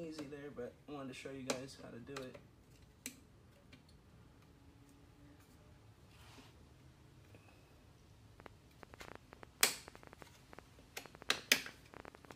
easy there, but I wanted to show you guys how to do it.